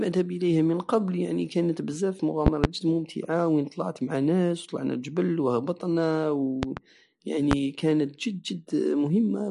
ادهب اليها من قبل يعني كانت بزاف مغامرة جد ممتعة وين طلعت مع ناس وطلعنا الجبل وهبطنا ويعني كانت جد جد مهمة